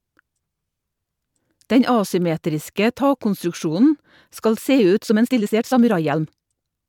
Den asymmetriske takkonstruksjonen skal se ut som en stilisert samuraihjelm.